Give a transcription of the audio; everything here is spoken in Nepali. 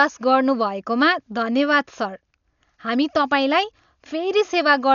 गर्नुभएकोमा धन्यवाद सर। हामी तपाईँलाई फेरि सेवा